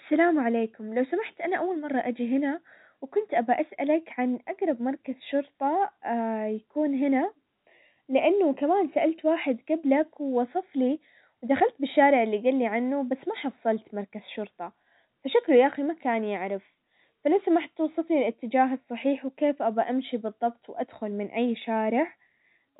السلام عليكم لو سمحت انا اول مرة اجي هنا وكنت ابا اسألك عن اقرب مركز شرطة يكون هنا لانه كمان سألت واحد قبلك ووصف لي ودخلت بالشارع اللي قال لي عنه بس ما حصلت مركز شرطة، فشكله يا اخي كان ما يعرف، فلو سمحت توصف لي الاتجاه الصحيح، وكيف ابا امشي بالظبط وادخل من اي شارع،